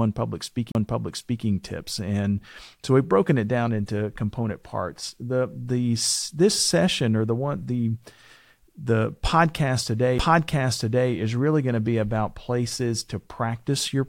public speaking tips, and so we've broken it down into component parts. The the this session or the one the the podcast today is really going to be about places to practice your